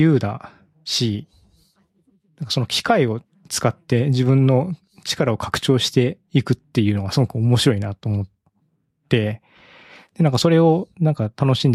由だし、なんかその機械を使って自分の力を拡張していくっていうのがすごく面白いなと思って、で、なんかそれをなんか楽しん